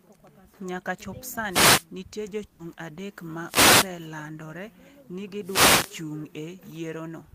Nyaka chop sani, nitie jochung' 3 ma oselandore ni gidwaro chung' e yierono